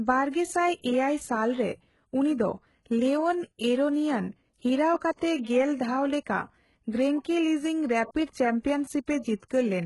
ᱵᱟᱨᱜᱮᱥᱟᱭ ᱮᱭᱟᱭ ᱥᱟᱞ ᱨᱮ, ᱩᱱᱤ ᱫᱚ ᱞᱮᱣᱚᱱ ᱮᱨᱳᱱᱤᱭᱟᱱ ᱦᱤᱨᱟᱹᱣ ᱠᱟᱛᱮ ᱜᱮᱞ ᱫᱷᱟᱣ ᱞᱮᱠᱟ ᱜᱨᱮᱱᱠᱮᱞᱤᱡᱤᱝ ᱨᱮᱯᱤᱰ ᱪᱟᱢᱯᱤᱭᱚᱱᱥᱤᱯᱼᱮ ᱡᱤᱛᱠᱟᱹᱨ ᱞᱮᱱᱟ